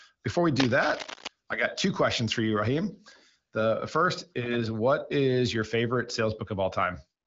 Before we do that, I got two questions for you, Rahim. The first is, what is your favorite sales book of all time?